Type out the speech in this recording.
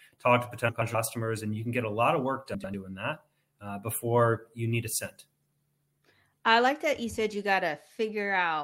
talk to potential customers, and you can get a lot of work done doing that uh, before you need a cent. I like that you said you got to figure out,